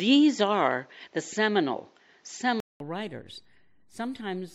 these are the seminal, seminal writers. Sometimes